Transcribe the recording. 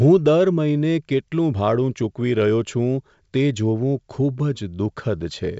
હું દર મહિને કેટલું ભાડું ચૂકવી રહ્યો છું તે જોવું ખૂબ જ દુઃખદ છે.